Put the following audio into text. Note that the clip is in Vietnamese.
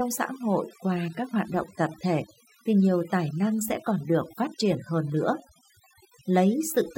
trong xã hội qua các hoạt động tập thể thì nhiều tài năng sẽ còn được phát triển hơn nữa. Lấy sự